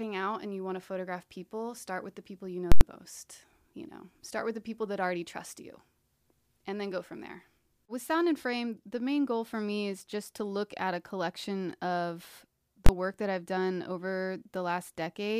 out and you want to photograph people, start with the people you know the most, you know. Start with the people that already trust you and then go from there. With Sound and Frame, the main goal for me is just to look at a collection of the work that I've done over the last decade